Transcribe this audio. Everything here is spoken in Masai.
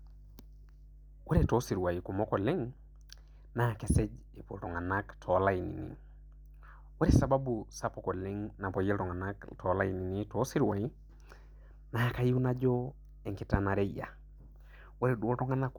Ore too siruai kumok oleng naa kesej epuo iltunganak tolainini . Ore sababu sapuk napoyie iltunganak tolainini toosiruai naa kayieu najo enkitanareyia . Ore duo iltunganak